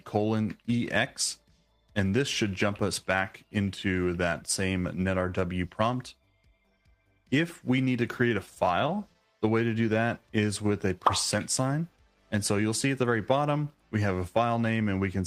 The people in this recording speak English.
colon EX, and this should jump us back into that same netrw prompt. If we need to create a file, the way to do that is with a percent sign. And so you'll see at the very bottom, we have a file name and we can